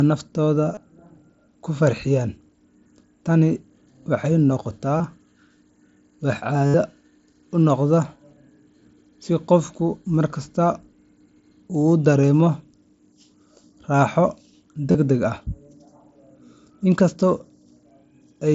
naftooda ku farxiyaan. Tani waxay noqotaa wax caado u noqda, si qofku markasta u dareemo raaxo degdeg ah, in kastoo ay